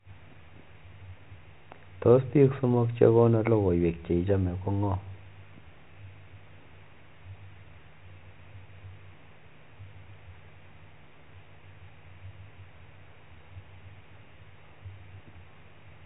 Tos piik somok chee konin logoywek che chechamee koo ngoo